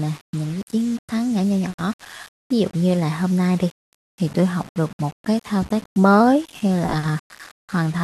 nè những cái chiến thắng nhỏ nhỏ nhỏ ví dụ như là hôm nay đi thì tôi học được một cái thao tác mới hay là hoàn